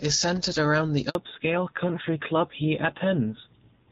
is centered around the upscale country club he attends.